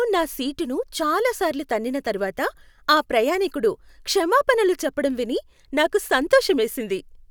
నా సీటును చాలాసార్లు తన్నిన తర్వాత ఆ ప్రయాణికుడు క్షమాపణలు చెప్పడం విని నాకు సంతోషమేసింది.